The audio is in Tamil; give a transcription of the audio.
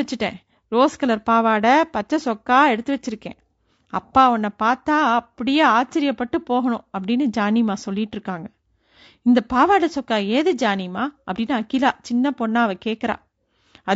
வச்சுட்டேன் ரோஸ் கலர் பாவாடை பச்சை சொக்கா எடுத்து வச்சுருக்கேன் அப்பா உன்னை பார்த்தா அப்படியே ஆச்சரியப்பட்டு போகணும் அப்படின்னு ஜானிமா சொல்லிட்டு இருக்காங்க இந்த பாவாடை சொக்கா ஏது ஜானிமா அப்படின்னு அகிலா சின்ன பொண்ணாக அவள் கேட்குறா